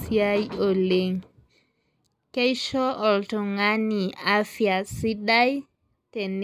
enasiai oleng anu kiso oltungani afya sidai